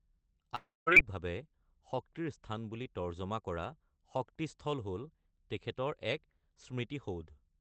আক্ষৰিকভাৱে শক্তিৰ স্থান বুলি তৰ্জমা কৰা শক্তি স্থল হ'ল তেখেতৰ এক স্মৃতিসৌধ।